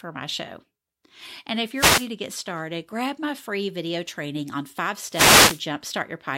for my show. And if you're ready to get started, grab my free video training on five steps to jumpstart your